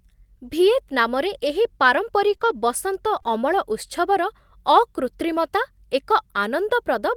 ଭିଏତନାମରେ ଏହି ପାରମ୍ପରିକ ବସନ୍ତ ଅମଳ ଉତ୍ସବର ଅକୃତ୍ରିମତା ଏକ ଆନନ୍ଦପ୍ରଦ